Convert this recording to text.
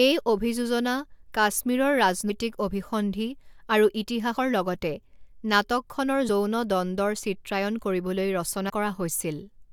এই অভিযোজনা কাশ্মীৰৰ ৰাজনৈতিক অভিসন্ধি আৰু ইতিহাসৰ লগতে নাটকখনৰ যৌন দ্বন্দ্বৰ চিত্ৰায়ন কৰিবলৈ ৰচনা কৰা হৈছিল।